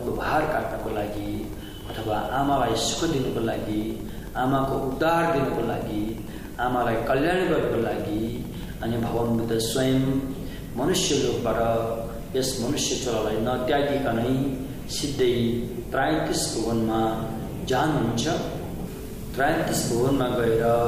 भार काट्नको लागि अथवा आमालाई सुख दिनुको लागि आमाको उद्धार दिनुको लागि आमालाई कल्याण गर्नको लागि अनि भगवान् बुद्ध स्वयं मनुष्य लोकबाट यस मनुष्य चोलालाई नत्यागिकनै सिधै त्रयातिस भुवनमा जानुहुन्छ त्रयातिस भुवनमा गएर